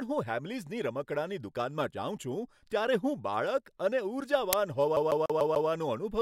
હું હેમલીઝની રમકડાની દુકાનમાં જાઉં છું ત્યારે હું બાળક અને ઉર્જાવાન હોવાનું અનુભવું